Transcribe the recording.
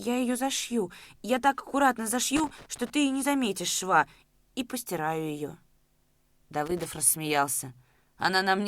Я ее зашью. Я так аккуратно зашью, что ты и не заметишь шва, и постираю ее. Давыдов рассмеялся. Она на мне